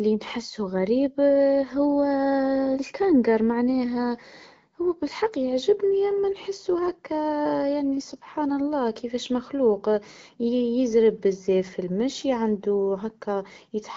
إللي نحسه غريب هو الكنغر معناها. هو بالحق يعجبني لما نحسه هكا يعني سبحان الله كيفش مخلوق يزرب بالزاف بالمشي عنده هكه